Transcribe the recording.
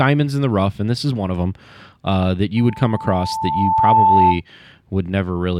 diamonds in the rough, and this is one of them uh, that you would come across that you probably would never really